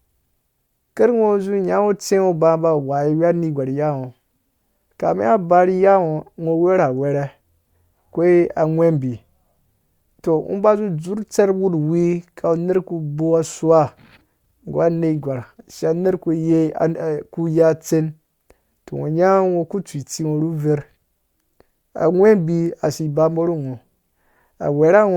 Herh ngo zi nya ngu tsɛ ngo ba ba wai we anegorh ri yangɔ kame nga ba ri yangɔ ngɔ weyɔ ra awɛrhɛ kwei aghwembi tɔ ngɔ ba zu dzur tsɛr wurhuwi kawu ner ku bow asuwa nggu anergwarsh shiya nerh ku yei ku yei atser tɔ nɣ nya ngo ku tsu itsi ngɔ tu uverh, aghwembi asi ba mbɔ ru ngɔ awerhango